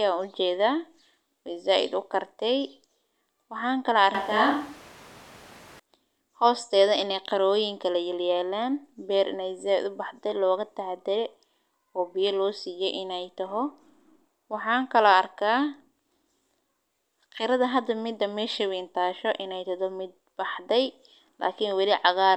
ujeeda i zaah id oo kartay. Waxaan kala arkaa hosteeda inee qoroyinka la yimaado beer inay zaah u baxday looga taa dare oo bille loo siiyay iney toho. Waxaan kala arkaa qarada hadda mida meesha wayn taasho inay dadweyn mid baxday laakiin weli cagaar